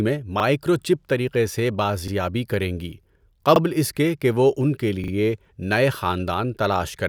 micro chip طریقے سے باز یابی کریں گی قبل اس کے کہ وہ ان کے لیے نئے خاندان تلاش